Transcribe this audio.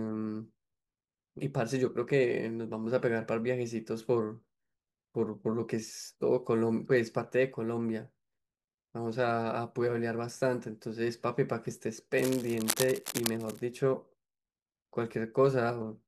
em, y parce, yo creo que nos vamos a pegar para viajecitos por, por, por lo que es todo Colombia, pues parte de Colombia. Vamos a, a pueblear bastante. Entonces, papi, para que estés pendiente y mejor dicho, cualquier cosa,